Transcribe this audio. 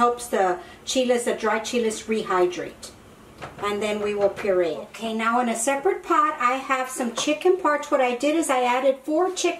helps the chiles, the dry chiles rehydrate. And then we will puree. Okay, now in a separate pot, I have some chicken parts. What I did is I added four chicken